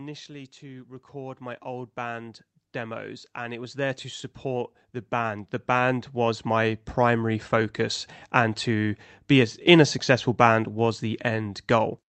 initially to record my old band demos and it was there to support the band. The band was my primary focus and to be in a successful band was the end goal.